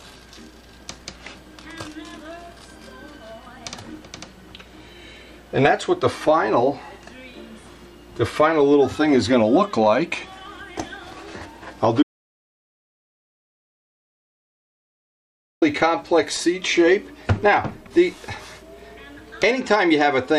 And that's what the final, the final little thing is going to look like. I'll do complex seat shape. Now, the anytime you have a thing,